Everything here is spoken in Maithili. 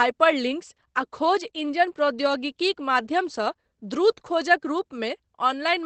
हाइपरलिंक्स आ खोज इंजन प्रौद्योगिकीक माध्यमसँ द्रुत खोजक रूपमे ऑनलाइन